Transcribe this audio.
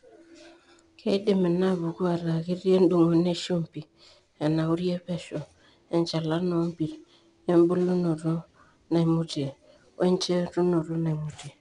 Keidim inaapuku aataa ketii endung'on eshumbi, enauri epesho, enchalan oompit, embulunoto naimutie oenchetunoto naimutie.